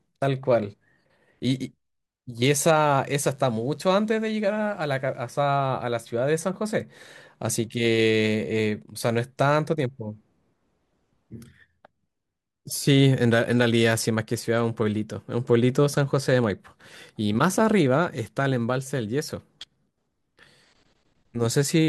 tal cual. Y, y- y esa, esa está mucho antes de llegar a, a la, ca- a, esa- a la ciudad de San José. Así que, eh, o sea, no es tanto tiempo. Sí, en, ra- en realidad, sí, más que ciudad, es un pueblito. Es un pueblito San José de Maipo. Y más arriba está el embalse del Yeso. No sé si,